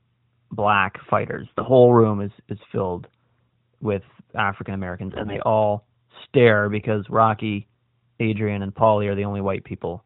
black fighters. The whole room is, is filled with African Americans, and they all stare because Rocky, Adrian, and Paulie are the only white people